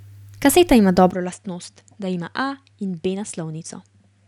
Kaseta ima dobro lastnost, da ima A in B naslovnico.